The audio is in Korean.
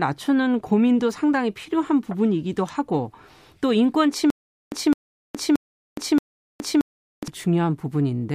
낮추는 고민도 상당히 필요한 부분이기도 하고 또 인권 침해 중요한 부분인데